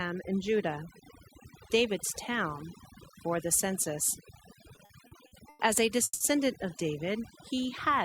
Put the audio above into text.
in Judah, David's town, for the census. As a descendant of David, he had